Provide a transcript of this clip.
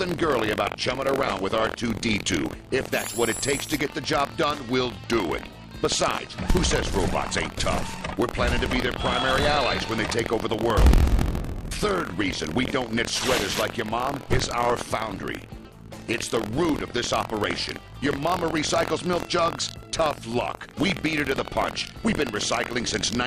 girly about chumming around with R2D2. If that's what it takes to get the job done, we'll do it. Besides, who says robots ain't tough? We're planning to be their primary allies when they take over the world. Third reason we don't knit sweaters like your mom is our foundry. It's the root of this operation. Your mama recycles milk jugs, tough luck. We beat her to the punch. We've been recycling since